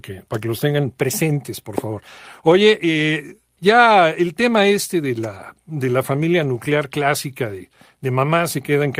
que, para que los tengan presentes, por favor. Oye, eh, ya el tema este de la, de la familia nuclear clásica, de, de, mamá se queda en